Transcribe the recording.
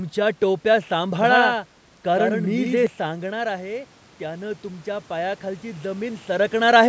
तुमच्या टोप्या सांभाळा, कारण मी जे सांगणार आहे त्यानं तुमच्या पायाखालची जमीन सरकणार